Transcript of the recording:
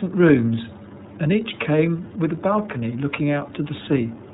rooms, and each came with a balcony looking out to the sea.